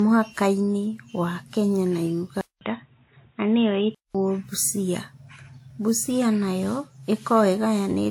mũhaka-inĩ wa Kenya na Uganda, na nĩyo ĩtagwo Busia. Busia nayo, ĩkoragwo ĩgayanĩtio